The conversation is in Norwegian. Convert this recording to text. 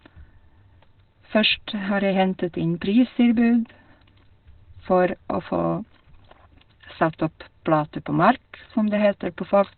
Først har jeg hentet inn pristilbud for å få satt opp plate på mark, som det heter på fagspråket.